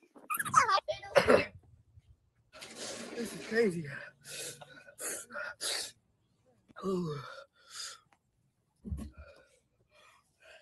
This is crazy. Oh,